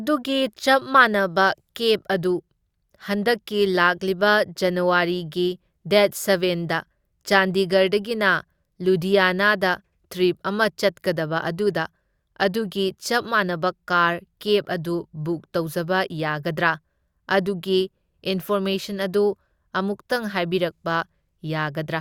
ꯑꯗꯨꯒꯤ ꯆꯞ ꯃꯥꯟꯅꯕ ꯀꯦꯕ ꯑꯗꯨ ꯍꯟꯗꯛꯀꯤ ꯂꯥꯛꯂꯤꯕ ꯖꯅꯋꯥꯔꯤꯒꯤ ꯗꯦꯠ ꯁꯕꯦꯟꯗ ꯆꯥꯟꯗꯤꯒꯔꯗꯒꯤꯅ ꯂꯨꯙꯤꯌꯥꯅꯥꯗ ꯇ꯭ꯔꯤꯞ ꯑꯃ ꯆꯠꯀꯗꯕ ꯑꯗꯨꯗ ꯑꯗꯨꯒꯤ ꯆꯞ ꯃꯥꯟꯅꯕ ꯀꯥꯔ ꯀꯦꯕ ꯑꯗꯨ ꯕꯨꯛ ꯇꯧꯖꯕ ꯌꯥꯒꯗ꯭ꯔꯥ? ꯑꯗꯨꯒꯤ ꯏꯟꯐꯣꯔꯃꯦꯁꯟ ꯑꯗꯨ ꯑꯃꯨꯛꯇꯪ ꯍꯥꯏꯕꯤꯔꯛꯄ ꯌꯥꯒꯗ꯭ꯔꯥ?